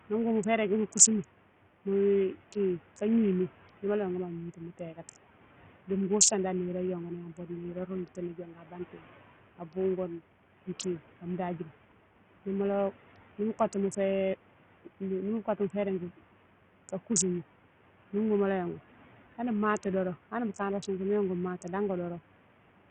ni boughoune mo fé régui mo kousoumi mo ki ka gnimi ni mola diongouni mo gnima mo tékati, di goustame nirema yongouni an boude na nirone roundoutouni diongou an bantéye an bougoune u'ki, an dadjima ni mola, nimo kotou mo fé, nimo kotou mo fé ringui ka kousoumi ni boughoune mola yongou hanni mati doron, hanni mo kanré sousoune mo yongou mati dango doron